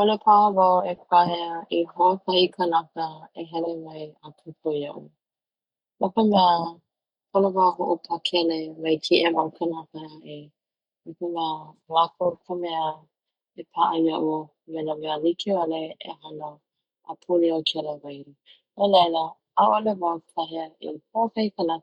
paha wau e kahea i ho'okahi kanaka e hele mai a'e kokua ia'u no ka mea pono wau e ho'opakele mai keia mau kanaka a'e no ka mea o lakou ka mea e pa'a ia'u me na mea like'ole e hana apuni o kela wahi no laila 'a'ole wau kahea i ho'okahi kanaka